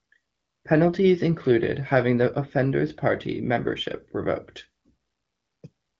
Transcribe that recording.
Penalties included having the offender's party membership revoked.